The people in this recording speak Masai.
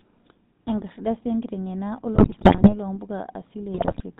Enkardasi enkiteng'ena oo lopisaani loo mpuka asili e Afrika.